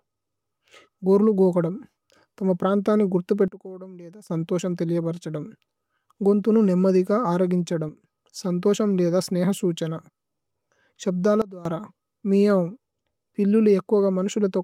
ഗൂരലമ് ഗോഗദമ് തമ പരന്തനി ഗഹ്തി പതികോദമ് നിദ സനഥിശമ് തലിയബരഛദമ് ഗൂന്ഥനമ് നിമദിഗ അരഗിമ് സനഥിശമ് നിദ സനിഹ ശന്ഛന ഛബദല ദര। മിയവി പിലിലി ഏകവഗ മനസിലത